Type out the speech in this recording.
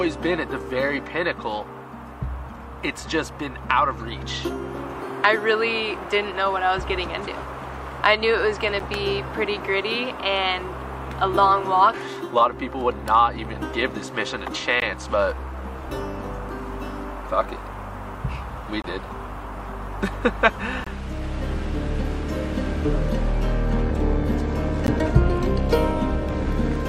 been at the very pinnacle. It's just been out of reach. I really didn't know what I was getting into. I knew it was gonna be pretty gritty and a long walk. A lot of people would not even give this mission a chance, but fuck it. We did. thank